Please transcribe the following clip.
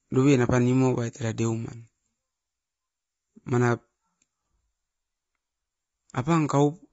Doven apan nimu ovait era deumat, manap apan